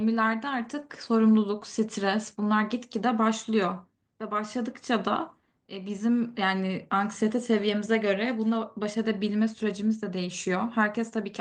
20'lerde artık sorumluluk, stres bunlar gitgide başlıyor. Ve başladıkça da e, Bizim yani anksiyete seviyemize göre bununla baş edebilme sürecimiz de değişiyor. Herkes tabii ki